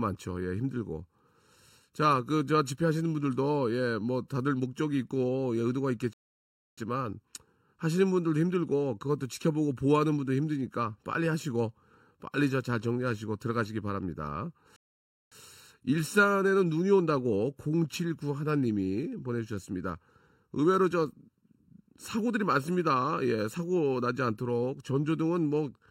많죠. 예, 힘들고. 자, 그, 저 집회하시는 분들도, 예, 뭐, 다들 목적이 있고, 예, 의도가 있겠지만, 하시는 분들도 힘들고, 그것도 지켜보고 보호하는 분도 힘드니까, 빨리 하시고, 빨리 저 잘 정리하시고 들어가시기 바랍니다. 일산에는 눈이 온다고 079 하나님이 보내주셨습니다. 의외로 저 사고들이 많습니다. 예, 사고 나지 않도록 전조등은 뭐